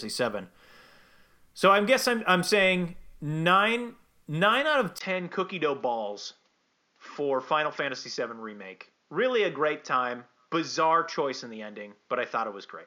VII. So I guess I'm, I'm saying nine nine out of ten cookie dough balls for Final Fantasy VII remake. Really a great time. Bizarre choice in the ending, but I thought it was great.